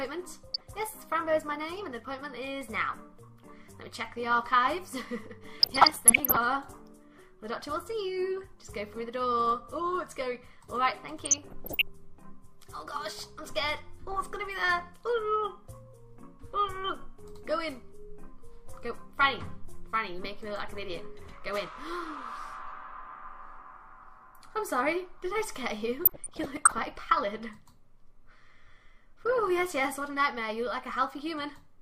appointment? Yes, Fran Bow is my name, and the appointment is now. Let me check the archives. yes, there you are. The doctor will see you. Just go through the door. Oh, it's going. All right, thank you. Oh gosh, I'm scared. Oh, it's gonna be there. Oh, oh, go in. Go, Franny. Franny, you're making me look like an idiot. Go in. Oh, I'm sorry, did I scare you? You look quite pallid. Whew, yes, yes, what a nightmare. You look like a healthy human.